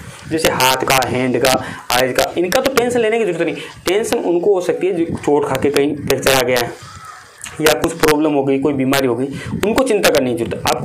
जैसे हाथ का हैंड का आइज का इनका तो टेंशन लेने की ज़रूरत नहीं टेंशन उनको हो सकती है जो चोट खा के कहीं फ्रैक्चर आ गया है या कुछ प्रॉब्लम हो गई कोई बीमारी हो गई उनको चिंता करने की जरूरत आपको